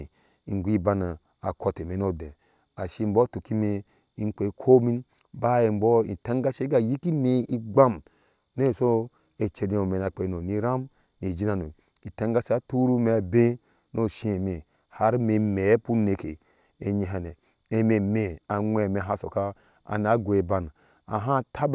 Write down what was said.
ingui bana kɔtɛe in kpe koi ubin bai mbɔɔ itengashege yiki imɛɛ igbam nu su icer ŋyome me na kpei ne ni ram ni ijinano itenga she a turihimɛ abeh no shime har imɛɛ mepu neke ɛ ŋye hane emenɛ aŋwɛ mɛ ha soka na gui ibanahataba